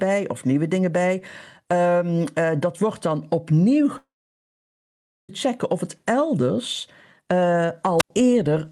bij of nieuwe dingen bij. Ehm, dat wordt dan opnieuw checken of het elders al eerder